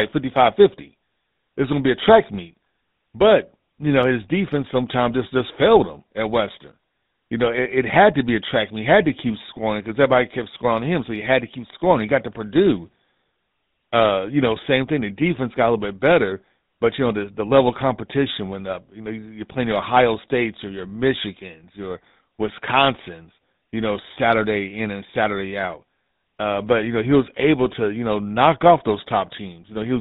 like 55 50. It's going to be a track meet. But you know, his defense sometimes just just failed him at Western. You know, it, it had to be a track. He had to keep scoring because everybody kept scoring him, so he had to keep scoring. He got to Purdue. Uh, you know, same thing. The defense got a little bit better, but you know, the, the level of competition went up. You know, you're playing your Ohio States or your Michigans, your Wisconsins. You know, Saturday in and Saturday out. Uh, but you know, he was able to you know knock off those top teams. You know, he was